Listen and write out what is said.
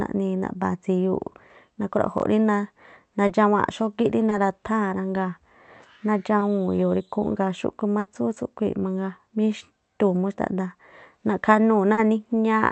naꞌnii̱ naꞌba̱a̱n tsiyuu̱. Nakhruaꞌjo̱ꞌ rí naaꞌ nadxawaa̱nꞌ xógí rí naratháan rangaa̱, nadxawuu̱n eyo̱o̱ rí khúún ngaa̱ xúꞌkhu̱ má tsú tsúꞌkhui̱ mangaa míxtu̱u̱n mú xtaꞌdaa, na̱ꞌkhanuu̱ náa̱ nijñáá